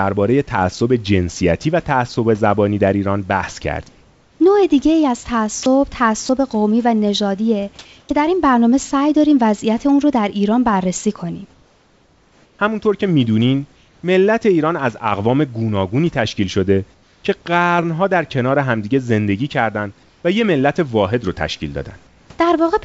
درباره تعصب جنسیتی و تعصب زبانی در ایران بحث کردیم. نوع دیگه ای از تعصب تعصب قومی و نژادیه که در این برنامه سعی داریم وضعیت اون رو در ایران بررسی کنیم. همونطور که میدونین ملت ایران از اقوام گوناگونی تشکیل شده که قرنها در کنار همدیگه زندگی کردند و یه ملت واحد رو تشکیل دادن. در واقع